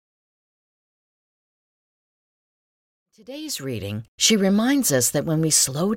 what it means to fully participate in Advent, in today's reading, she reminds us that when we slow